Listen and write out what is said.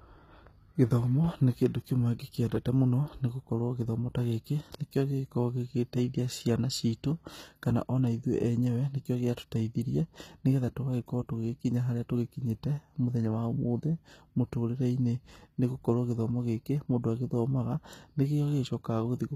Gĩthomo nĩ kĩndũ kĩmwe ngĩkĩendete mũno nĩgũkorwo gĩthomo ta gĩkĩ nĩkĩo gĩgĩkoragwo gĩgĩteithia ciana citũ kana ona ithũe enyewe nĩ kĩo gĩa tũteithirie nigetha tũgagĩkorwo tũgĩkinya harĩa tũgĩkinyĩte mũthema wa omothe mũtũrĩre-inĩ nĩgũkorwo gĩthomo gĩkĩ mũndũ agĩthomaga nĩkĩo gĩcoka gĩgĩthiĩ